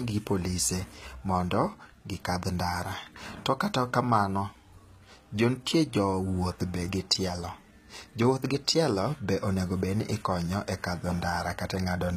gi polise mondo gikal ndara. To kata kamano, jontie jo wuoth be gi tielo. Jowuoth gi tielo be onegobedni ikonyo e kadho ndara kata e ng'ado